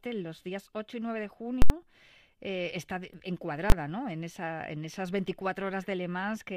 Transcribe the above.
los días 8 y 9 de junio eh, está encuadrada ¿no? en, esa, en esas 24 horas de Le Mans que